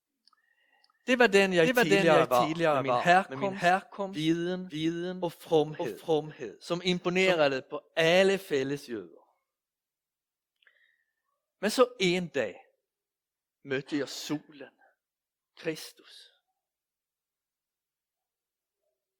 Det var den jeg tidligere var med min herkomst, viden og fromhed, som imponerede på alle fælles jøder. Men så en dag mødte jeg solen, Kristus.